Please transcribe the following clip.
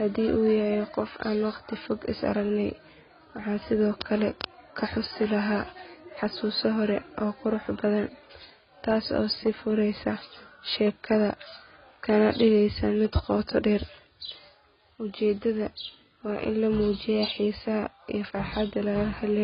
Haddii uu yahay qof aan waqti fog is arag waxaan sidoo kale ka xusi lahaa xusuuso hore oo qurux badan taas oo sii fureysa sheekada kana dhigaysa mid qoto dheer. Ujeedadu waa in la muujiyo xiisaha iyo farxadda laga helayo